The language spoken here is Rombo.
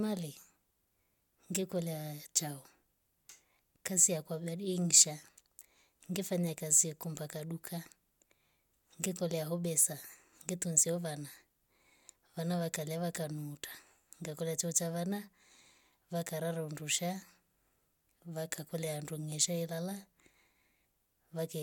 ngatema lee ngikolya chao. kazi ya badi nngasha ngefanya kazi ya kumbaka duka. ngekolya hoo besa ngetunzia vho wana. vwana wakalawa kanuta ngekula cho chawana vakararo ndushai vakakulya ndo ngesha elala vake